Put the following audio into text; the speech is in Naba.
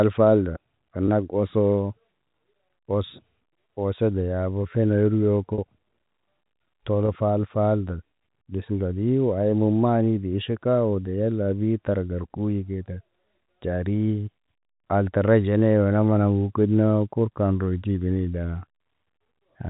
fal- falə, kenak oso ɔs ɔse de yabo fene ri oko. Tolo fal- fal də, dis ŋgali waye me mani de ʃika kaw de yala bi targar ku e di ta. Jari al tara jene wene mane u ked neku, kur kan rɔydi dini da, ha